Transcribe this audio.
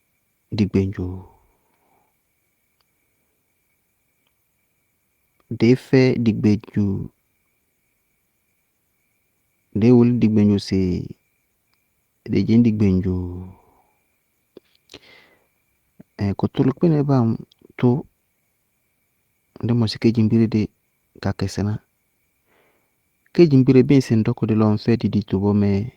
dɩ gbeŋdzoo? Dɩɩ fɛ dɩ gbeŋdzoo, dɩɩ wʋlɩ dɩ gbeŋdzo sɩ dɩ dzɩñ dɩ gbeŋdzo? Ɛɛɛ kʋtʋlʋkpɩnɛ báa aŋtʋ, dɩ kedzimbire dɩ ka kɛsɩná, kedzimbire, bɩɩ ŋsɩ ŋ dɔkʋ dɩ lɔ ŋñ dɛdɩ dito ŋsɩbɔɔ